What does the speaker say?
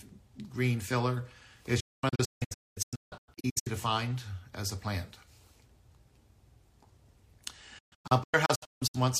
green filler. It's just one of those things that it's not easy to find as a plant. Uh, Blair House Blooms wants